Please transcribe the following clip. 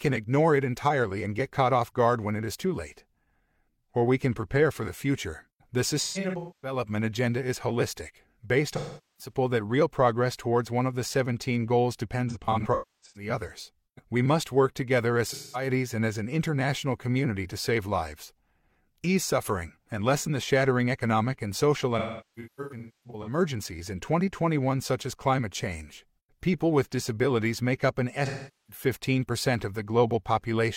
can ignore it entirely and get caught off guard when it is too late. Or we can prepare for the future. The Sustainable Development Agenda is holistic, based principle that real progress towards one of the 17 goals depends upon progress in the others. We must work together as societies and as an international community to save lives, ease suffering, and lessen the shattering economic and social unrest due to urgent global emergencies in 2021, such as climate change people with disabilities make up an 15% of the global population.